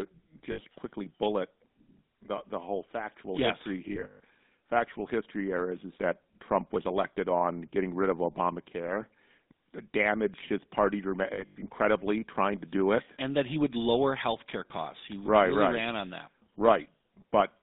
just quickly bullet the the whole factual yes. history here. Factual history errors is that Trump was elected on getting rid of Obamacare damaged his party incredibly trying to do it. And that he would lower healthcare costs. He right, really right. ran on that. Right. But